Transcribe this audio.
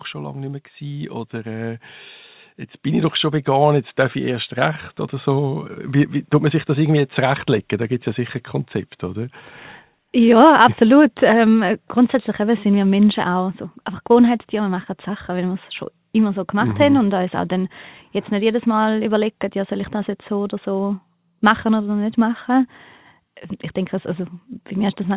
schon lange nicht mehr gewesen, oder äh, jetzt bin ich doch schon vegan, jetzt darf ich erst recht oder so. Wie, wie tut man sich das irgendwie zurechtlegen? Da gibt es ja sicher Konzepte, oder? Ja, absolut. Ähm, grundsätzlich eben sind wir Menschen auch so einfach Gewohnheitstiere, wir machen Sachen, weil wir es schon immer so gemacht mhm. haben und uns auch dann jetzt nicht jedes Mal überlegen, ja, soll ich das jetzt so oder so machen oder nicht machen ich denke, also, bei mir ist das